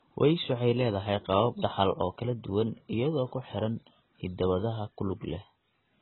weish waxay leedahay qaabab dhaxal oo kala duwan iyadoo ku xiran hidda-wadaha ku lug leh.